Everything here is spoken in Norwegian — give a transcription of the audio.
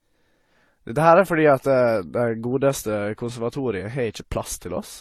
Dette her er fordi at det godeste Konservatoriet har ikke plass til oss.